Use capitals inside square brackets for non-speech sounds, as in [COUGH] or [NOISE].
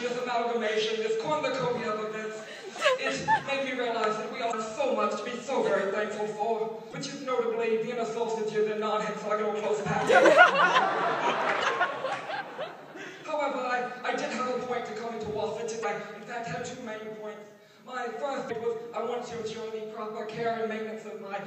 this amalgamation, this cornucopia of events, it made me realize that we all have so much to be so very thankful for, which is notably being a sausage in a non-hexagonal close pack. [LAUGHS] In fact, I have two main points. My first point was I want to ensure the proper care and maintenance of my